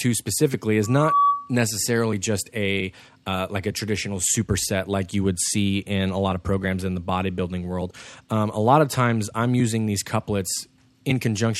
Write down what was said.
to specifically is not necessarily just a uh, like a traditional superset like you would see in a lot of programs in the bodybuilding world. Um, a lot of times I'm using these couplets in conjunction